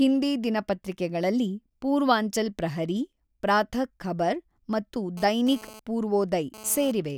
ಹಿಂದಿ ದಿನಪತ್ರಿಕೆಗಳಲ್ಲಿ ಪೂರ್ವಾಂಚಲ್ ಪ್ರಹರೀ, ಪ್ರಾತಃ ಖಬರ್ ಮತ್ತು ದೈನಿಕ್ ಪೂರ್ವೋದಯ್ ಸೇರಿವೆ.